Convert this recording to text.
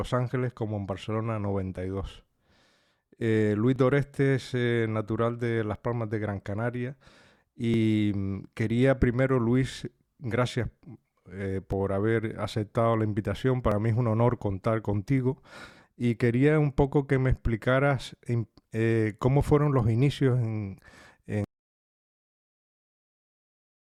Los Ángeles como en Barcelona 92. Eh, Luis Doreste es natural de Las Palmas de Gran Canaria y mm, quería primero Luis, gracias eh, por haber aceptado la invitación. Para mí es un honor contar contigo y quería un poco que me explicaras em, eh, cómo fueron los inicios en,